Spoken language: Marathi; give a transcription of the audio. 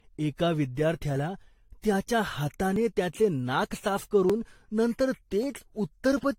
एका विद्यार्थ्याला त्याच्या हाताने त्याचे नाक साफ करून नंतर तेच उत्तरपत्रिकेवर